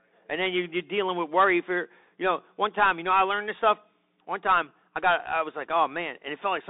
And then you, are dealing with worry, fear. You know, one time, you know, I learned this stuff. One time, I got, I was like, oh man, and it felt like